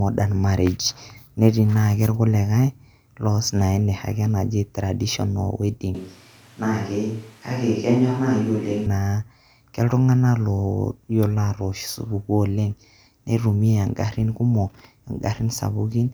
modern marriage netii naake irkulikae looas enoshake naji traditional wedding, naake kake kenyor nai oleng' naa keltung'anak looyilo atoosh supukuu oleng' nitumi ng'arin kumok, ng'arin sapukin